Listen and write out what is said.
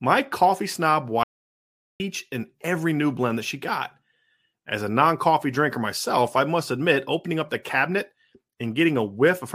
My coffee snob wife each and every new blend that she got. As a non coffee drinker myself, I must admit, opening up the cabinet and getting a whiff of